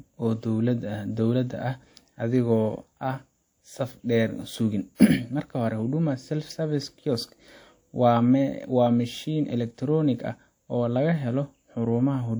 oo dowladda ah adigoo aan saf dheer sugin. Marka hore, Huduma Self-Service waa mashiin elektaroonik ah oo laga helo xarumaha